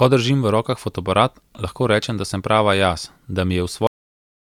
Ko držim v rokah fotoaparat, lahko rečem, da sem prava jaz, da mi je v svoji